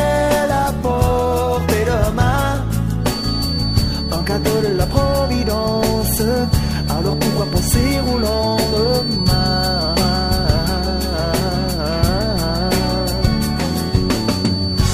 à portée de main. Un cadeau de la providence. Alors pourquoi penser au lendemain